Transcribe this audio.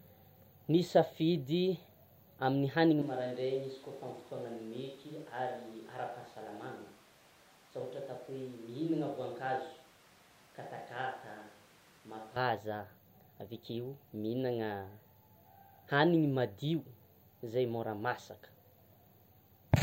Ny safidy amin'ny haniny marandraigny izy koa fa amin'ny fotoanan'ny mety ary ny ara-pahasalamana asa ohatra ataoko hoe: mihinana voankazo; katakata, mapaza, avekeo mihinana hanina madio, izay mora masaka.